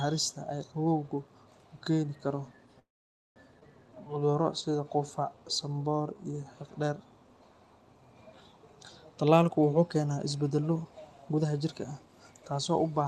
halista ay qabowgu ku keeni karo cudurro sida qufac, sanboor iyo xiiqdheer. Tallaalku wuxuu ku keenaa isbeddello gudaha jirka ah, taasoo u